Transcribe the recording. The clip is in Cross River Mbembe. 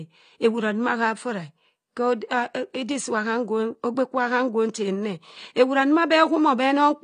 e, ewura assima affora e. Ha idik siwaa ham nwong chen nne. ewura ndo ma beh humo beh noh mkpa